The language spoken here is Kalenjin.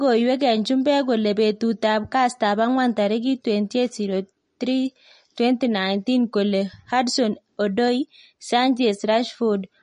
lokoiwek en chumbek kole betut ab kastap ang'wan tarikit 28.03.19 kole; Hudson-Odoi, Sanchez, Rashford,